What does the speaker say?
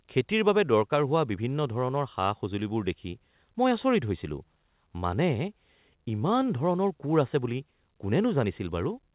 খেতিৰ বাবে দৰকাৰ হোৱা বিভিন্ন ধৰণৰ সা-সঁজুলিবোৰ দেখি মই আচৰিত হৈছিলোঁ। মানে, ইমান ধৰণৰ কোৰ আছে বুলি কোনেনো জানিছিল বাৰু?